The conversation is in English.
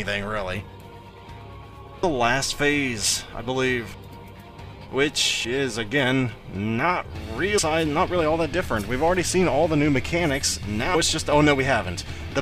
anything, really. the last phase, I believe. Which is, again, not really beside, not really all that different. We've already seen all the new mechanics, now it's just, oh no we haven't. The